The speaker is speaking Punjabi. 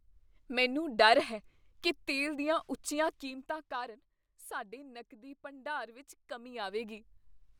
ਮੈਨੂੰ ਡਰ ਹੈ ਕੀ ਤੇਲ ਦੀਆਂ ਉੱਚੀਆਂ ਕੀਮਤਾਂ ਕਾਰਨ ਸਾਡੇ ਨਕਦੀ ਭੰਡਾਰ ਵਿੱਚ ਕਮੀ ਆਵੇਗੀ।